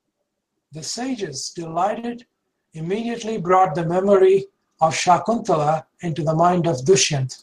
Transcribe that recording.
The sages, delighted, immediately brought the memory of Shakuntala into the mind of Dushyant.